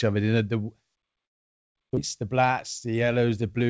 other. The, the, the whites, the blacks, the yellows, the blues,